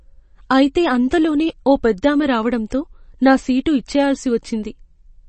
అయితే అంతలోనే ఓ పెద్దామె రావడంతో నా సీటు ఇచ్చెయ్యాల్సి వచ్చింది.